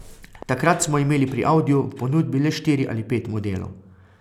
Takrat smo imeli pri Audiju v ponudbi le štiri ali pet modelov.